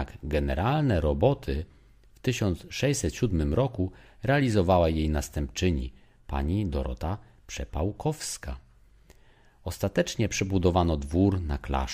generalne roboty – 1607 roku realizowała jej następczyni, pani Dorota Przepałkowska. Ostatecznie przebudowano dwór na klasztor.